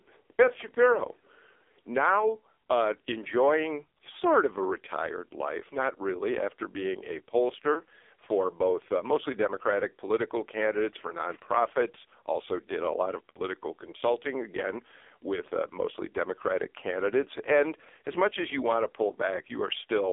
Beth Shapiro, now uh, enjoying sort of a retired life, not really, after being a pollster for both uh, mostly Democratic political candidates for nonprofits, also did a lot of political consulting, again, with uh, mostly Democratic candidates. And as much as you want to pull back, you are still